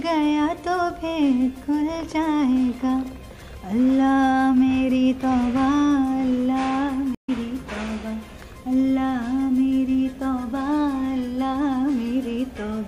गया तो फिर खुल जाएगा अल्लाह मेरी तोबा